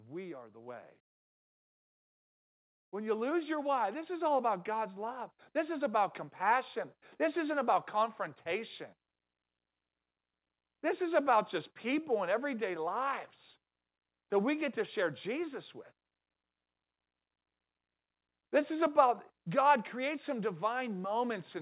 we are the way. When you lose your why, this is all about God's love. This is about compassion. This isn't about confrontation. This is about just people in everyday lives that we get to share Jesus with. This is about God creates some divine moments in